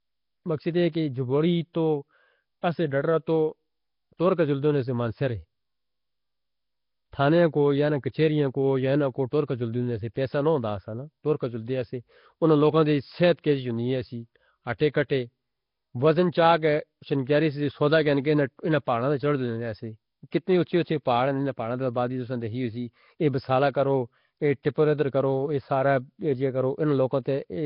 مقصد ہے کہ جبڑی تو ایسے ڈر رہا تو توڑ کر جلدونے سے مانسہرے۔ تھانے کو یا نہ کچھیریوں کو یا نہ کو توڑ کر جلدونے سے پیسہ نہ آدھا آسا نہ۔ توڑ کر جلدوے سے ان لوگوں دی صحت کیجئے جونی ہے سی۔ اٹے کٹے وزن چاک ہے۔ شنکھیری سے سودا گین کے ان پاندھ چڑھ دندے ہیں۔ کتنی اچھی اچھی پاندھ ہیں۔ ان پاندھ تے لاپادی دندے ہی ہو سی۔ یہ بسالہ کرو۔ یہ ٹپڑ ادھر کرو۔ یہ سارا ایڈیا کرو۔ ان لوگوں تے یہ